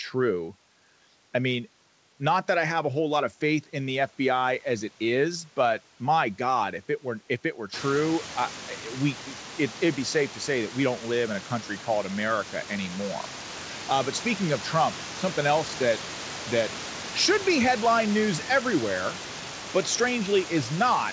true. I mean, not that I have a whole lot of faith in the FBI as it is, but my God, if it were if it were true, I, we it, it'd be safe to say that we don't live in a country called America anymore. Uh, but speaking of Trump, something else that that should be headline news everywhere, but strangely is not.